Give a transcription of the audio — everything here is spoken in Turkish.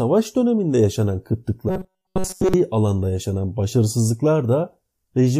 savaş döneminde yaşanan kıtlıklar, askeri alanda yaşanan başarısızlıklar da rejime